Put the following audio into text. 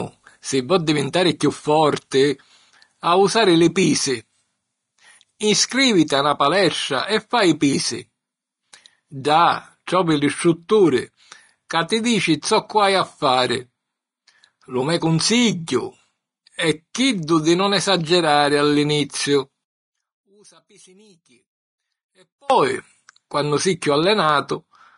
si vo' divintari chiù forti, ha' a usari li pisi. Inscrìviti a na palestra e fai pisi. Ddà trovi l'istrutturi ca ti dici zoccu hai a fari. Lu me cunsigghiu è chiddu di non esagerari a l'iniziu. Usa pisi nichi e poi, quannu si chiù allenatu,